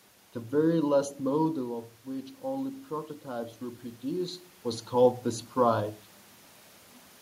The very last model, of which only prototypes were produced, was called the Sprite.